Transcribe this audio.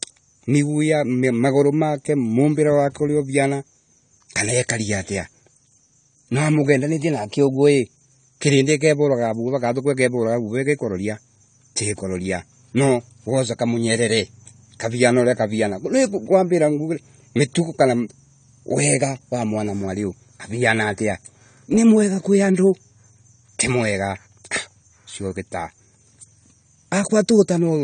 miguu maguro make, mumbire wako uria uriana, kana ekari atya. Mugendatie nake uguo I, kirindi ikevuraga viura kana tiko ikeruranga vuva igikuroria Ti ikuroria no, woca kamunyerere kariana uria karianau nikwambiraa mitugo kana wega wa mwanamwari huyu, avian atya Nimwega kwi andu Ti mwega. aagu, ucio ta. Akorwa tuta